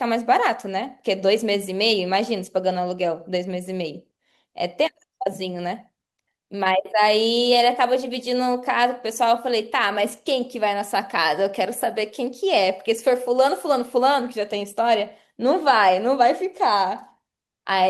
mais barato, né? Porque dois meses e meio, imagina, se pagando aluguel, dois meses e meio. É tempo sozinho, né? Mas aí ele acabou dividindo o caso com o pessoal. Eu falei, tá, mas quem que vai na sua casa? Eu quero saber quem que é. Porque se for fulano, fulano, fulano, que já tem história, não vai, não vai ficar. Aí